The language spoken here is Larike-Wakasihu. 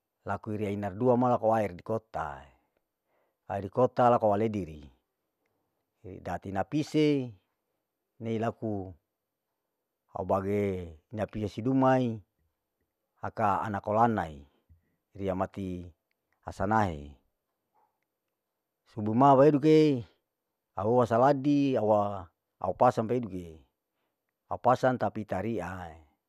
laku iriya inardua ma laku aer dikotae, aer dikota laku waleidiri, jadi napise nei laku au bage ina piese dumai aka ana kolanai, riya maki asanae, subu ma weiduke, au wasaladi auwa au pasang peduke, au pasang tapi teriyai.